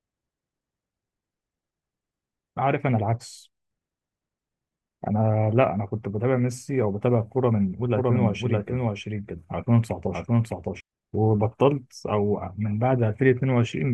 عارف انا العكس انا لا انا كنت بتابع ميسي او بتابع الكورة من اول 2020 كده 2019 وبطلت او من بعد 2022